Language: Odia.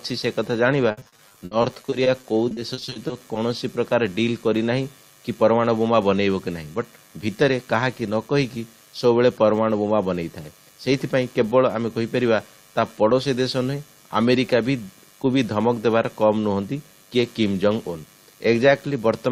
ଅଛି ସେ କଥା ଜାଣିବା ନର୍ଥ କୋରିଆ କେଉଁ ଦେଶ ସହିତ କୌଣସି ପ୍ରକାର ଡିଲ୍ କରିନାହିଁ କି ପରମାଣୁ ବୋମା ବନେଇବ କି ନାହିଁ ବଟ୍ ଭିତରେ କାହାକି ନ କହିକି ସବୁବେଳେ ପରମାଣୁ ବୋମା ବନେଇଥାଏ ସେଇଥିପାଇଁ କେବଳ ଆମେ କହିପାରିବା ତା ପଡ଼ୋଶୀ ଦେଶ ନୁହେଁ ଆମେରିକା ବି को भी धमक देवार कम नुहति किए किम जंग ओन एक्जाक्टली बर्तमान